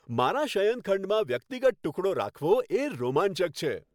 મારા શયનખંડમાં વ્યક્તિગત ટુકડો રાખવો એ રોમાંચક છે.